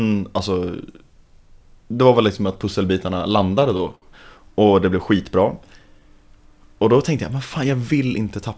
alltså Det var väl liksom att pusselbitarna landade då Och det blev skitbra Och då tänkte jag, men fan jag vill inte tappa